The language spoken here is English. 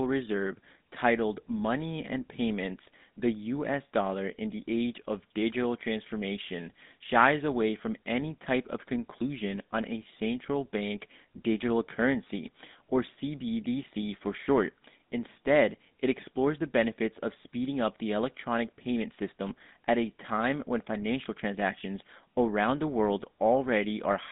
Reserve titled Money and Payments The US Dollar in the Age of Digital Transformation shies away from any type of conclusion on a central bank digital currency, or CBDC for short. Instead, it explores the benefits of speeding up the electronic payment system at a time when financial transactions around the world already are